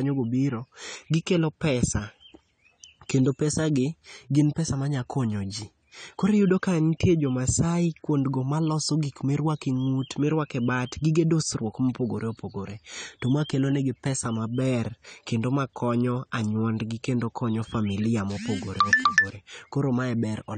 kanyogo biro, gikelo pesa kendo pesagi gin pesa manya konyo ji. Koro iyudo ka nitie Jomaasai kuondgo maloso gik mirwako e ng'ut, mirwako e bat, gige dusruok mopogore opogore, to ma kelonegi pesa maber kendo ma konyo anyuondgi kendo konyo familia mopogore opogore. Koro ma e ber